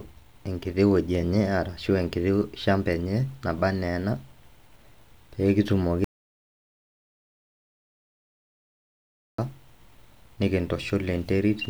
enkiti wueji enye ashu enkiti shamba enye, naba enaa ena, pekitumoki nikintushul enterit,